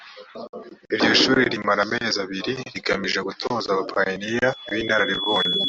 iryo shuri rimara amezi abiri rigamije gutoza abapayiniya b’ inararibonye.